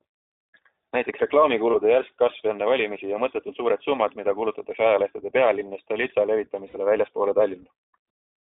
Näiteks reklaamikulude järsk kasv enne valimisi ja mõttetult suured summad, mida kulutatakse ajalehtede Pealinn ja Stolitsa levitamisele väljaspoole Tallinna.